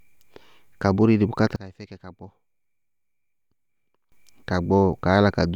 ka bóre dí bʋ kpáta ka yɛ fɛkɛ ka gbɔɔ. Ka gbɔɔ kaá yála ka